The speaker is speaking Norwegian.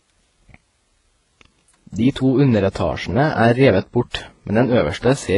De to underetasjene er revet bort, men den øverste ser